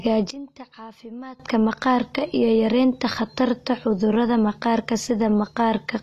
hagaajinta caafimaadka maqaarka iyo yaraynta khatarta cudurrada maqaarka sida maqaarka